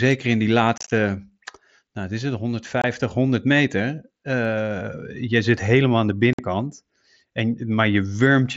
Zeker in die laatste, nou het is het, 150, 100 meter. Eh, je zit helemaal aan de binnenkant, en, maar je wurmt je